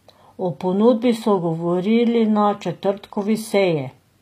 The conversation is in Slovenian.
O ponudbi so govorili na četrtkovi seji.